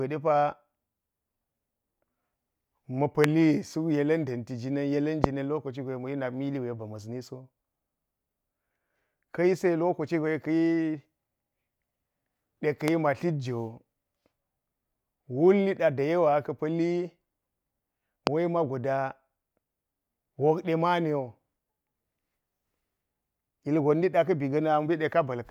de pa ma̱ pa̱li suk yela̱n da̱nti jina̱n yela̱n jinan na lokaci jwe mani nakmili yen ba̱ ma̱a na so. Ka̱ yise lokaci gwe kayi ɗe ka na̱ma thtgo wulniɗa da yawa aka̱ pa̱li wai ma goda wokdo maani wo. Ilgon niɗa ka̱ mbi ga̱ha̱n ama̱ mbe de kaba̱lkan